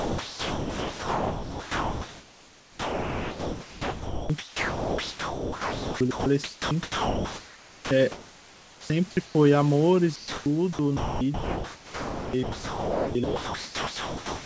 sem nem ter provas e pronto. É, eu já vi muitos famosos, como o caso do Júlio Balestrin, que sempre foi amores tudo na mídia. A ex-namorada dele aparecia sempre